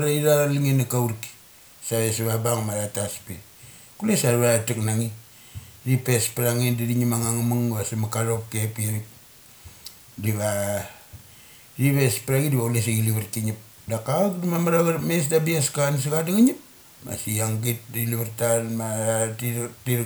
ia thi thal nge na ikaurki. Sae sava bung ma thatas pe. Kule sa athava tek nange. Ta pes pitha nge da thi ngum angnga chamung va savat ka thopki ai pi vi avik. Diva thi ves ptha chi diva chule sa chi lavar ki gip. Daka auk da mamar ia cha thup mes da abi aska chun sa cha da changip ma si agit di thi lavar thathun ma ti thuk, ti thuk